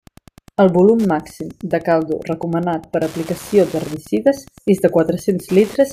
El volum màxim de caldo recomanat per a aplicació d'herbicides és de quatre-cents litres